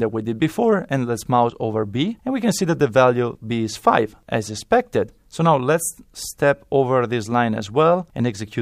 that we did before and let's mouse over B. And we can see that the value B is 5 as expected. So now let's step over this line as well and execute